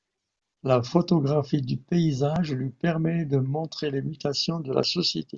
La photographie du paysage lui permet de montrer les mutations de la société.